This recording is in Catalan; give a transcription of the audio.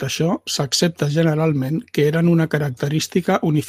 això, s'accepta generalment que eren una característica